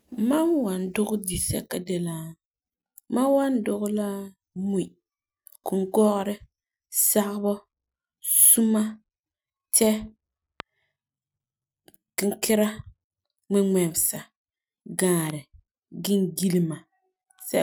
Mam wan dugɛ disɛka de la mam wan dugɛ la, mui, kunkɔgerɛ, sagebɔ, suma, tɛ, kinkera, ŋmiŋmesa, gaarɛ, gengilema, sɛla